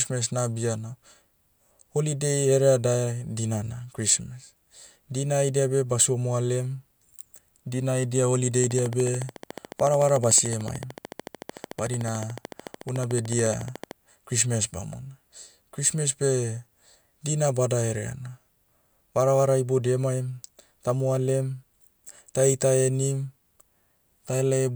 christmas nabia na, holiday hereadae dinana christmas. Dina haidia beh basio moalem, dina haidia holidy dia beh, varavara basie maim. Badina, unabe dia, christmas bamona. Christmas beh, dina bada hereana. Varavara iboudia emaim, tamoalem, taheita henim, ta helai